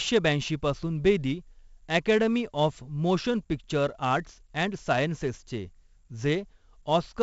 ब्याऐंशी पासून Bedi, 'Academy of Motion Picture Arts and सायन्सेस'चे, जे ऑस्कर